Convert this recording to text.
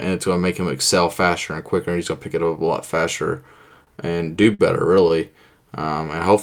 and it's gonna make him excel faster and quicker, and he's gonna pick it up a lot faster and do better really, um, and